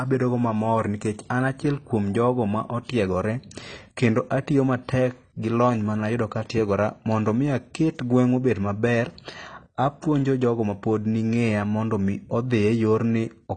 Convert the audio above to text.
abedogo mamor nikech an achiel kuom jogo ma otiegore. Kendo atiyo matek gi lony manayudo katiegora mondo mi aket gweng'wa obed maber. Apuonjo jogo ma pod ni ng'eya mondo mi odhi e yorni